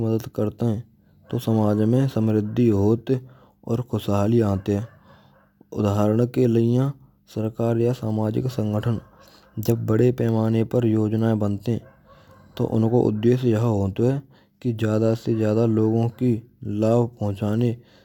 madad karta hai to samaj mein samriddhi hot ha aur khushhali aate ha udharan ke liya sarkar ya samajik sangathan jab bade paimane per yojanaen bante to unko uddeshy yah hote hain ki jyada se jyada logon ki labh pahunchane